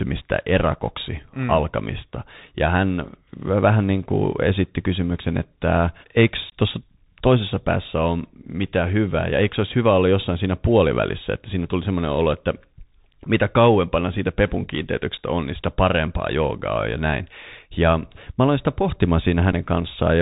erakoksi mm. alkamista. Ja hän vähän niin kuin esitti kysymyksen, että eikö tuossa toisessa päässä ole mitään hyvää, ja eikö olisi hyvä olla jossain siinä puolivälissä, että siinä tuli semmoinen olo, että mitä kauempana siitä pepun kiinteytyksestä on, niin sitä parempaa joogaa on ja näin. Ja mä aloin sitä pohtimaan siinä hänen kanssaan ja